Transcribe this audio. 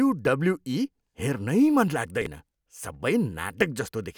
WWE हेर्नै मन लाग्दैन, सबै नाटकजस्तो